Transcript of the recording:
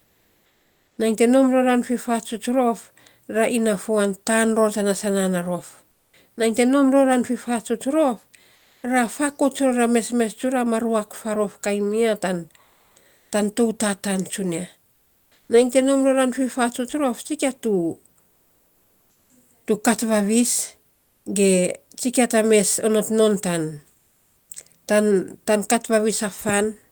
Nainy te nom roran fifatsuts rof, ra inafuan taan ror tana sanaan na rof. Nainy nom ror fifatsuts rof ra fakauts ror a mesmes tsura ma ruak faarof kain miya tan tan tou tataan tsunia. Nainy te nom rora fifatsuts rof, tsikia tu tu kat vavis ge tsikia ta mes onot non tan tan kat vavis a fan,